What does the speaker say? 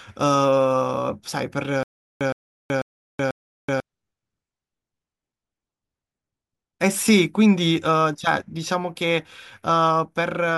eh, sai, per, Eh sì, quindi eh, cioè, diciamo che eh, per